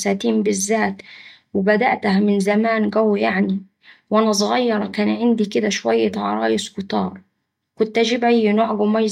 والفساتين بالذات، وبدأتها من زمان قوي يعني وأنا صغيرة كان عندي كدا شوية عرايس كتار. كت أجيب أي نوع قماش